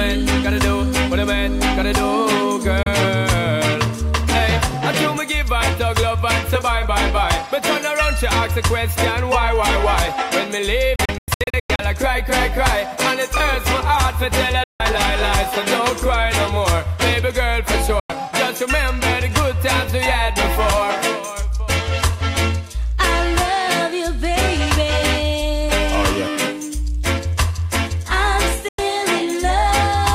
man gotta do, what a man gotta do, girl Hey, I do me give I dog love and so bye bye bye But turn around she ask a question why why why When me leave in me city girl I cry cry cry And it hurts my heart to tell a lie lie lie So don't cry